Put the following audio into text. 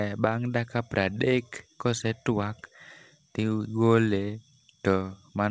bang' dakika piero adek ka osetuak to igole to mano